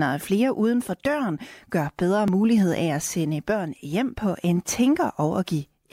flere uden for døren, gør bedre mulighed af at sende børn hjem på en tænker og at give